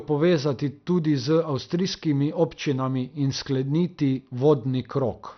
povezati tudi z avstrijskimi občinami in skleniti vodni krog.